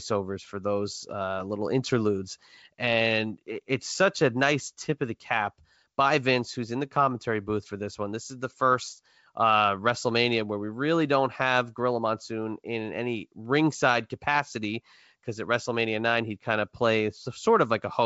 voiceovers for those uh, little interludes. And it's such a nice tip of the cap by Vince, who's in the commentary booth for this one. This is the first uh, WrestleMania, where we really don't have Gorilla Monsoon in any ringside capacity because at WrestleMania 9, he'd kind of play sort of like a